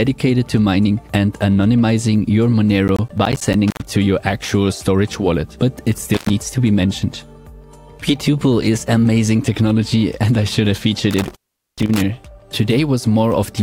dedicated to mining and anonymizing your Monero by sending it to your actual storage wallet, but it still needs to be mentioned. P2Pool is amazing technology and I should have featured sooner. Today was more of the